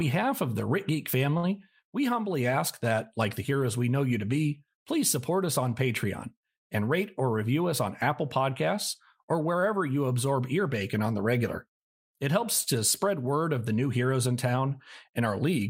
behalf of the Rit Geek family, we humbly ask that, like the heroes we know you to be, please support us on Patreon and rate or review us on Apple Podcasts or wherever you absorb ear bacon on the regular. It helps to spread word of the new heroes in town, and our league